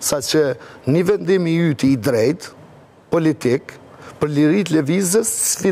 sa që një vendimi jyti i drejtë, politikë, për lirit levizës